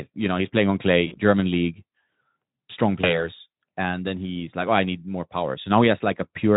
I, you know, he's playing on clay, German league, strong players. And then he's like, oh, I need more power. So now he has like a pure